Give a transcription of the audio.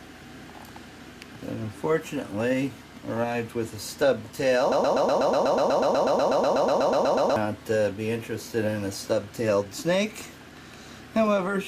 But unfortunately, arrived with a stub tail. not uh, be interested in a stub-tailed snake. However,